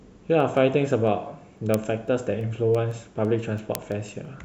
here are five things about the factors that influence public transport fares here